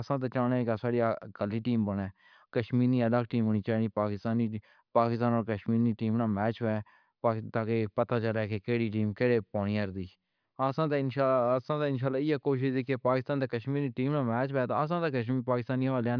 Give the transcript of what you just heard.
اسد چاہنے کی ٹیم بنے۔ کشمیر کی الگ ٹیم ہونی چاہیے۔ پاکستانی۔ پاکستان اور کشمیر کی ٹیم میں میچ ہے۔ پتہ چلا کہ کھڑی ٹیم کھڑے پانی گِر دی۔ آسان تو انشاءاللہ کوشش کی پاکستان میں کشمیری میچ پر آسان تو کشمیر پاکستانی والے